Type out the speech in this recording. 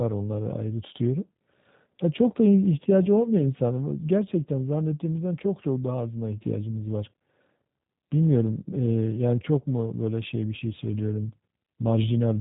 var onları ayrı tutuyorum. Ya çok da ihtiyacı olmuyor insanın. Gerçekten zannettiğimizden çok çok daha azına ihtiyacımız var. Bilmiyorum e, yani çok mu böyle şey bir şey söylüyorum. Marjinal